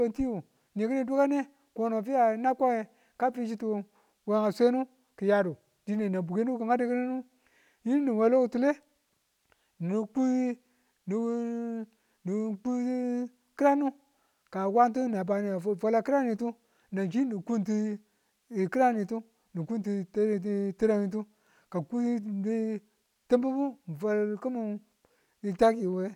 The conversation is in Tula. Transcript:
fantiyu ni ki̱nin dukane kono afiya na kwame kafichitu kono a swenu kiyatu dine nan bukenu ki ngadi̱kinnu. Yinu we lo ki̱tule ni ku ki̱ranu kawantu naba na fwala ki̱ranetu nang chinikuntu ki̱ranitu na taranitu ni kunti timbibu ni fwal kimin taki ye we